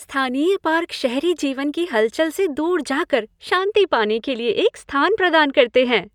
स्थानीय पार्क शहरी जीवन की हलचल से दूर जा कर शांति पाने के लिए एक स्थान प्रदान करते हैं।